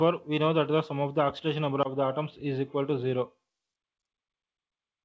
we know that the sum of the oxidation number of the atoms is equal to 0.